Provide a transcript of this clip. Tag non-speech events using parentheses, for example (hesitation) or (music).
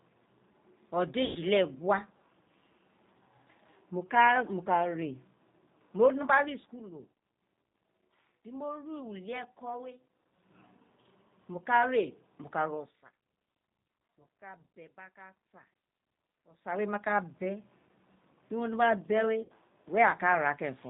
odọn éji-le-egua, mo ka (hesitation) mo ka ré lélé gba re school di mo re uli eko wé (hesitation) mo gba ka ré, mo ka ra osa gba ka be gbata, osa wé ma ka bẹ, bimo winọ be wé were aghan ka ráà kerento,